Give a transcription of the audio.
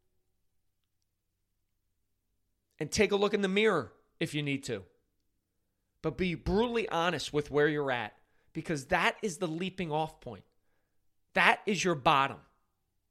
And take a look in the mirror if you need to. But be brutally honest with where you're at because that is the leaping off point. That is your bottom.